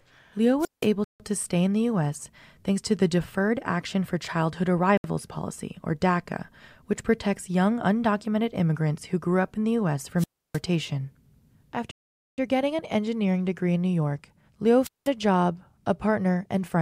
Leo able to stay in the U.S. thanks to the Deferred Action for Childhood Arrivals Policy, or DACA, which protects young undocumented immigrants who grew up in the U.S. from deportation. After getting an engineering degree in New York, Leo a job, a partner, and